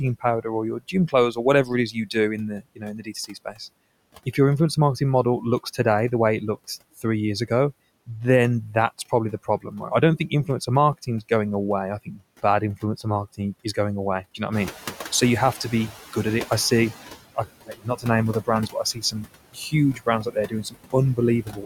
powder or your gym clothes or whatever it is you do in the you know in the D2C space if your influencer marketing model looks today the way it looked three years ago, then that's probably the problem, right? I don't think influencer marketing is going away. I think bad influencer marketing is going away. Do you know what I mean? So you have to be good at it. I see, I, not to name other brands, but I see some huge brands out there doing some unbelievable